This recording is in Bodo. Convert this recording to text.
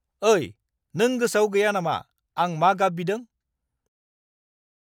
ओइ, नों गोसोआव गैया नामा आं मा गाब बिदों? बेखौ आंनो मानो लाबोखो?